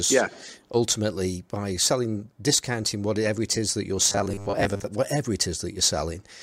yeah. ultimately by selling discounting whatever it is that you're selling whatever that whatever it is that you're selling